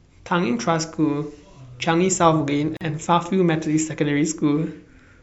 Tanglin Trust School Changi South Lane and Fairfield Methodist Secondary School